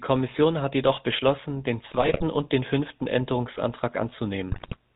Kommission hat jedoch beschlossen, den zweiten und den fünften Änderungsantrag anzunehmen.